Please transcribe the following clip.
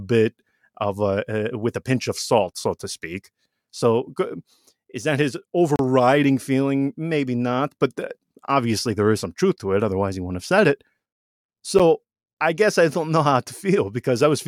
bit of a, uh, with a pinch of salt, so to speak. So, is that his overriding feeling? Maybe not, but th- uh, obviously there is some truth to it. Otherwise, he wouldn't have said it. So, I guess I don't know how to feel because I was